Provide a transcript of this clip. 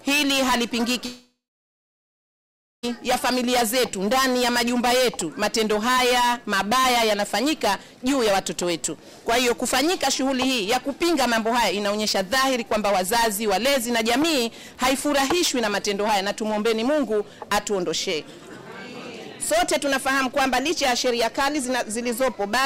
Hili halipingiki ya familia zetu, ndani ya majumba yetu, matendo haya mabaya yanafanyika juu ya watoto wetu. Kwa hiyo kufanyika shughuli hii ya kupinga mambo haya inaonyesha dhahiri kwamba wazazi, walezi na jamii haifurahishwi na matendo haya, na tumwombeni Mungu atuondoshee. Sote tunafahamu kwamba licha ya sheria kali zilizopo bado